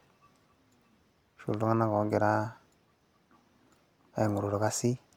ashu iltunganak oopuonu aing'oru orkasi.